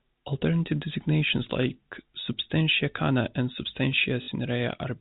Alternative designations like "substantia cana" and "substantia cinerea" are